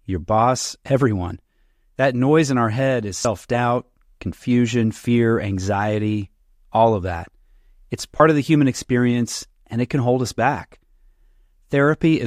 your boss, everyone. That noise in our head is self doubt, confusion, fear, anxiety, all of that. It's part of the human experience and it can hold us back. Therapy